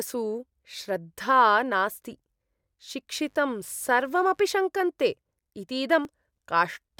श्रद्धा नास्ति, शिक्षितं सर्वम् अपि शङ्कन्ते इतीदं